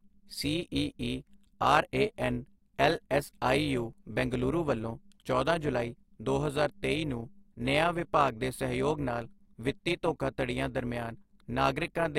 C E E R A N L S I U, Bengaluru ਵੱਲੋਂ ਚੌਦਾ ਜੁਲਾਈ, ਦੋ ਹਜ਼ਾਰ ਤੇਈ ਨੂੰ ਨਿਆਂ ਵਿਭਾਗ ਦੇ ਸਹਿਯੋਗ ਨਾਲ ਵਿੱਤੀ ਧੋਖਾਧੜੀਆਂ ਦਰਮਿਆਨ ਨਾਗਰਿਕਾਂ ਦੇ